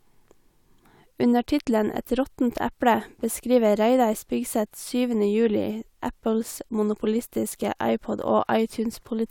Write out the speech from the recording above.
Under tittelen "Et råttent eple" beskriver Reidar Spigseth 7. juli Apples monopolistiske iPod- og iTunes-politikk.